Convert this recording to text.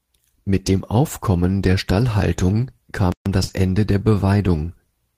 Mit dem Aufkommen der Stallhaltung kam das Ende der Beweidung.